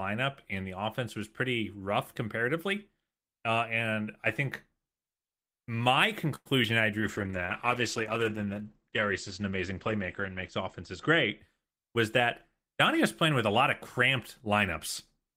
lineup and the offense was pretty rough comparatively, uh, and I think my conclusion I drew from that, obviously, other than that Darius is an amazing playmaker and makes offenses great, was that Donnie was playing with a lot of cramped lineups